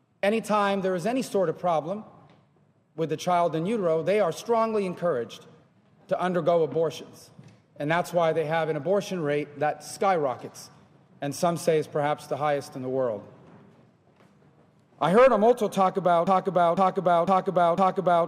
anytime there is any sort of problem with the child in utero, they are strongly encouraged to undergo abortions. And that's why they have an abortion rate that skyrockets, and some say is perhaps the highest in the world. I heard him also talk about and